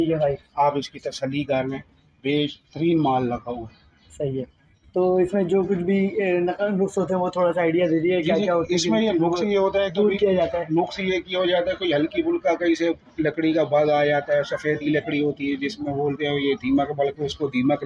ठीक है भाई आप इसकी तसली कर लें बेहतरीन माल रखा हुआ है सही है तो इसमें जो कुछ भी नकल नुक्स होते हैं वो थोड़ा सा आइडिया दे दिए क्या क्या होता है इसमें ये नुक्स ये होता है दूर किया जाता है नुक्स ये किया हो जाता है कोई हल्की बुल्का कहीं से लकड़ी का बल आ जाता है सफ़ेद की लकड़ी होती है जिसमें बोलते हैं ये दीमक बल्कि उसको दीमक